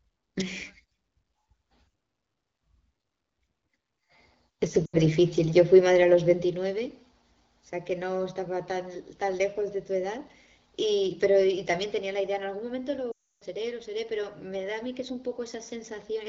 Es súper difícil. Yo fui madre a los veintinueve. o sea que no estaba tan, tan lejos de tu edad. Y, pero, y también tenía la idea, en algún momento lo, seré, lo seré, pero me da a mí que es un poco esa sensación,